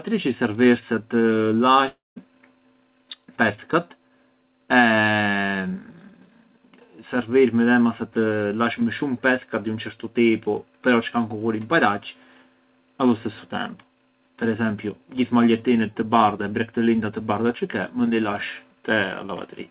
lavatriçi servir sa të lash pethkat, e servir midhema sa të lash më shumë pethka di un certu tipu però çë kanë kullurin paraç allo stesso tempo, per esempio, gjithë maljettinët të bardha e brekt të linda të bardha çë ke mënd i lash te a lavatriçi.